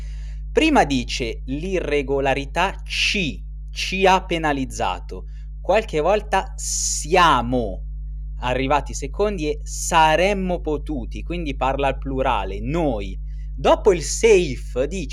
Prima dice l'irregolarità ci, ci ha penalizzato. Qualche volta siamo arrivati secondi e saremmo potuti, quindi parla al plurale, noi. Dopo il safe